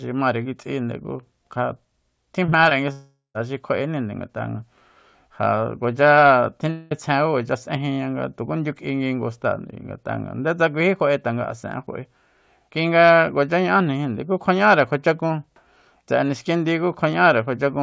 xi mare kitsinde ku ja tjinjmere nguisa xi kjua'eninde ngata nga ja kuacha tjinikja'etsjen ku kuacha s'ejinña nga tuku ndiuk'i nguingu xta ngat'a ndetsa kuijí fa'e tanga asen'e fa'e kuinga kuacha ña'ajnijinde ku kjua ña'are kjuachakun tse'e niskindi ku kjuaña'are kjuachakun